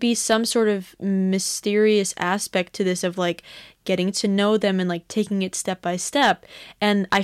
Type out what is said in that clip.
be some sort of mysterious aspect to this of like getting to know them and like taking it step by step. And I